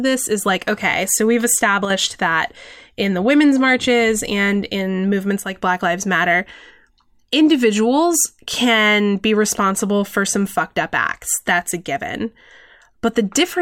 this is like, okay, so we've established that in the women's marches and in movements like Black Lives Matter, individuals can be responsible for some fucked up acts. That's a given. But the difference